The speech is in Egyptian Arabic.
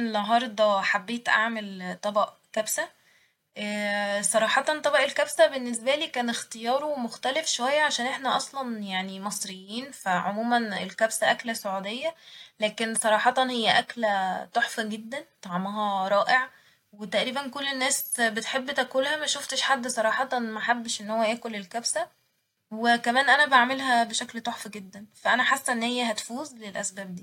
النهاردة حبيت أعمل طبق كبسة صراحة طبق الكبسة باللنسبالي كان اختياره مختلف شوية علشان احنا اصلا يعني مصريين فعموما الكبسة أكلة سعودية لكن صراحة هي أكلة تحفة جدا طعمها رائع وتقريبا كل الناس بتحب تاكلها ما شفتش حد صراحة محبش إن هو ياكل الكبسة وكمان أنا بعملها بشكل تحفة جدا فأنا حاسه إن هي هتفوز للأسباب دي.